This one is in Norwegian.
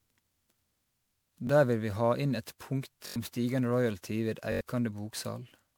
Der vil vi ha inn eit punkt om stigande royalty ved aukande boksal.